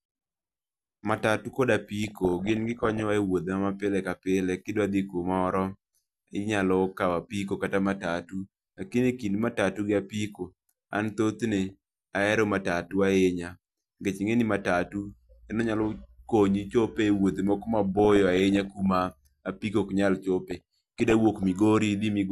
Matatu kod apiko gin gi konyo wa e wuodhe ma pile ka pile ki idwa dhi kumoro inyalo kawo apiko kata matatu. Lakini kind matatu gi apiko an thothne ahero matatu ahinya mnikech ing'e ni matatu en onya konyi ichop e wuothe moko ma boyo ku ma apiko ok nya chope. Ki idwa wuok Migori idhi